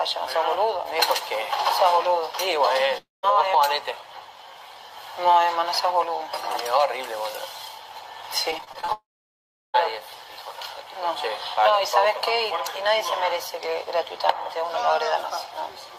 vayas, no seas boludo. ¿Por qué? No seas boludo. Sí, bueno, no, no, Emma, no seas boludo. es horrible, boludo. Sí. Es nadie no. no, y sabes qué, y, nadie se merece que gratuitamente uno lo agredan ¿no?